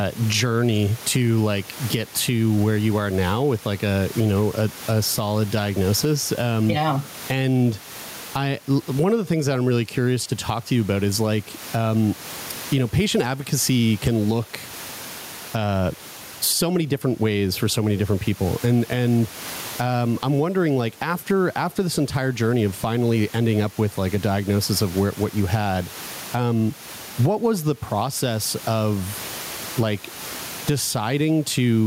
journey to like get to where you are now with like a you know a, a solid diagnosis um yeah and i one of the things that i'm really curious to talk to you about is like um you know patient advocacy can look uh so many different ways for so many different people and and um, I'm wondering, like after after this entire journey of finally ending up with like a diagnosis of where what you had, um, what was the process of like deciding to